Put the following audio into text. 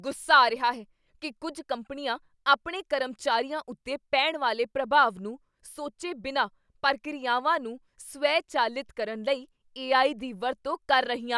ਗੁੱਸਾ ਆ ਰਿਹਾ ਹੈ ਕੀ ਕੁੱਝ ਕੰਪਨੀਆਂ ਆਪਣੇ ਕਰਮਚਾਰੀਆਂ ਉੱਤੇ ਪੈਣ ਵਾਲੇ ਪ੍ਰਭਾਵ ਨੂੰ ਸੋਚੇ ਬਿਨਾਂ ਪ੍ਰਕਿਰਿਆਵਾਂ ਨੂੰ ਸਵੈਚਾਲਿਤ ਕਰਨ ਲਈ ਏ.ਆਈ. ਦੀ ਵਰਤੋਂ ਕਰ ਰਹੀਆਂ